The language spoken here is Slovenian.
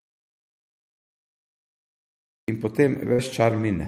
in potem ves čar mine.